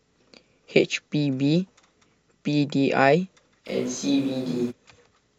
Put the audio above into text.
H P B P D I and C B D